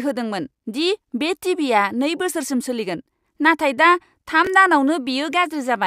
होदोंमोन दि बे टि.भि.आ नै बोसोरसिम सोलिगोन, नाथाय दा थाम दानावनो बेयो गाज्रि जाबाय।